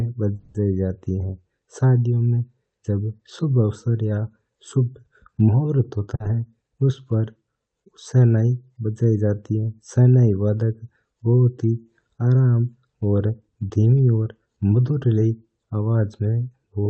बजाई जाती है। शादियों मैं जब शुभ मुहूर्त या शुभ अवसर होता है जब या बजाई